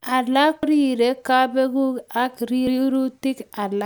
Alak korire kabukek ak rirutik alak.